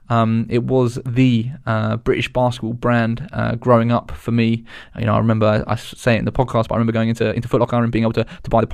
Um, it was the uh, British basketball brand uh, growing up for me. You know, I remember I, say it in the podcast, but I remember going into into Foot Locker and being able to to buy the